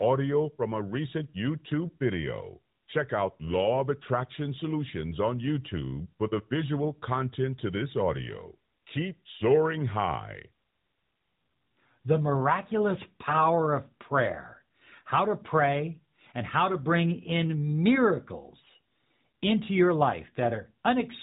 audio from a recent YouTube video. Check out Law of Attraction Solutions on YouTube for the visual content to this audio. Keep soaring high. The miraculous power of prayer. How to pray and how to bring in miracles into your life that are